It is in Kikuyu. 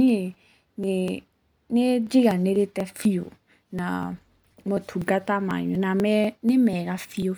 niĩ nĩ njiganĩrĩte biũ na motungata manyu na nĩ mega biũ